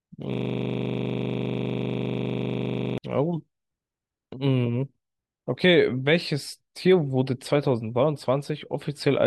Ja. Ja. gut. Mhm. Okay, welches Tier wurde 2023 offiziell